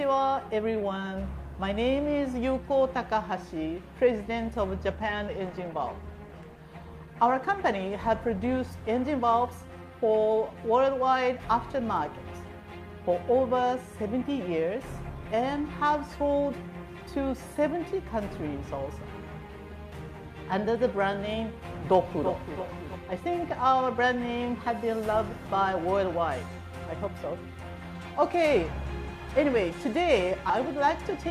Konnichiwa, everyone. My name is Yuko Takahashi, President of Japan Engine Valve. Our company has produced engine valves for worldwide aftermarket for over 70 years and have sold to 70 countries also under the brand name Dokuro. I think our brand name has been loved by worldwide. I hope so. Okay, Anyway, today I would like to take